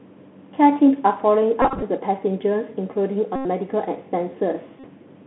care teams are following up with the passengers including on medical expenses